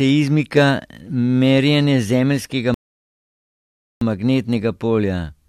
seizmika, merjenje zemeljskega magnetnega polja!